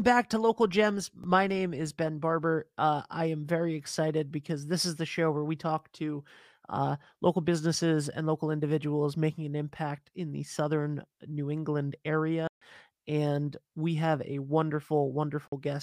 back to Local Gems. My name is Ben Barber. Uh, I am very excited because this is the show where we talk to uh, local businesses and local individuals making an impact in the southern New England area. And we have a wonderful, wonderful guest